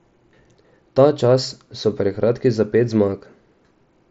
Ta čas so prekratki za pet zmag.